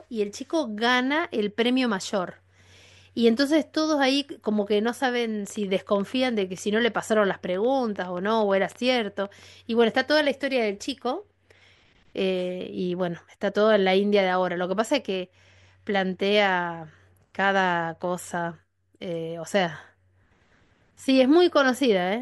y el chico gana el premio mayor. Y entonces todos ahí como que no saben si desconfían de que si no le pasaron las preguntas o no, o era cierto. Y bueno, está toda la historia del chico, eh, y bueno, está todo en la India de ahora. Lo que pasa es que plantea cada cosa, eh, o sea... Sí, es muy conocida, ¿eh?